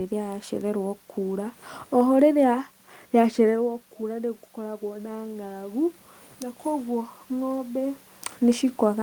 rĩrĩa yacererwo kuura. Oho rĩrĩa yacererwo kuura nĩ gũkoragwo na ng'aragu, na koguo ng'ombe nĩ cikũaga